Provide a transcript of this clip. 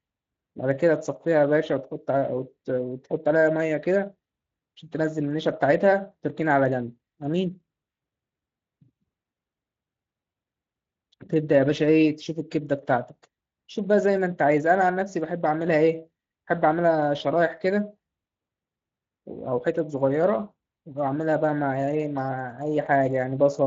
بعد كده تصفيها يا باشا وتحط ع- وت- وتحط عليها مية كده عشان تنزل النشا بتاعتها تركينها على جنب أمين تبدأ يا باشا إيه تشوف الكبدة بتاعتك شوف بقى زي ما أنت عايز أنا عن نفسي بحب أعملها إيه بحب أعملها شرايح كده أو حتت صغيرة وأعملها بقى مع إيه مع أي حاجة يعني بصل